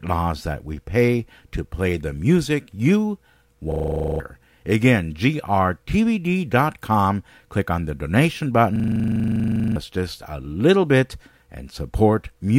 laws that we pay to play the music you want hear. Again, grtvd.com. Click on the donation buttons us just a little bit and support